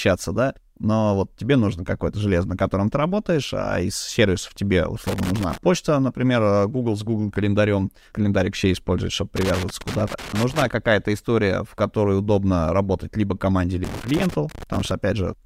да, но вот тебе нужно какое-то железо, на котором ты работаешь, а из сервисов тебе, условно, нужна почта, например, э, Google с Google календарем, календарь все использует, чтобы привязываться куда-то. А нужна какая-то история, в которой удобно работать либо команде, либо клиенту, потому что, опять же,